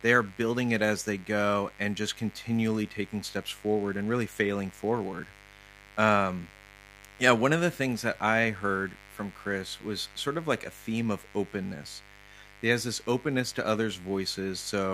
they are building it as they go and just continually taking steps forward and really failing forward um yeah one of the things that i heard from chris was sort of like a theme of openness he has this openness to others' voices. So